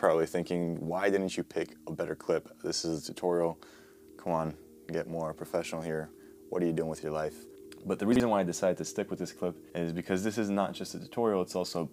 probably thinking, why didn't you pick a better clip? This is a tutorial. Come on, get more professional here. What are you doing with your life? But the reason why I decided to stick with this clip is because this is not just a tutorial, it's also a